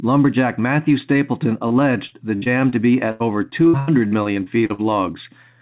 Lumberjack Matthew Stapleton alleged the jam to be at over 200 million feet of logs.